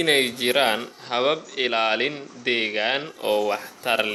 inay jiraan habab ilaalin deegaan oo waxtar